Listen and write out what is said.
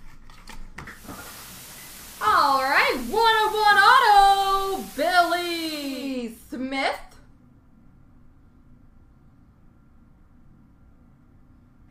myth